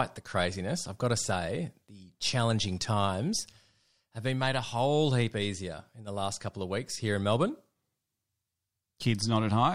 the craziness, I've got to say the challenging times have been made a whole heap easier in the last couple of weeks here in Melbourne. Kids not at home,